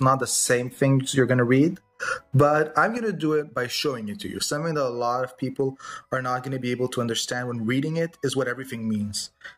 not the same things you're going to read, but I'm going to do it by showing it to you. Something that a lot of people are not going to be able to understand when reading it is what everything means.